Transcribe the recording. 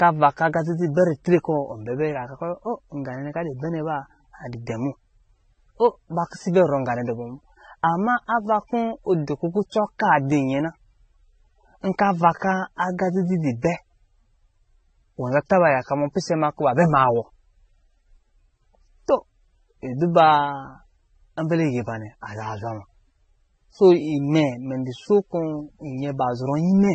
ava kɔ aga dzi dzi bɛ ritre kɔ ɔbɛ bɛ ta kɔ o nganɛnɛ ka du bɛ nɛ ba adu dɛ mu ba kisi bɛ zɔrɔ nga nɛ dɛbɔ mu ama cva kɔ ɔdu kukucɔ kedu nyɛ na nka ava kɔ aqa dzi dzi dubɛ wɔ taba yaka ma wɔ tɔ yi duba nbɛ lɛ ya iba nɛ aza zwa muna so imɛ duso kɔ ba zɔrɔ nyi mɛ